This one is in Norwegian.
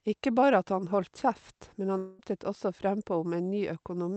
Ikke bare at han holdt kjeft, men ymtet også frempå om en ny økonomi.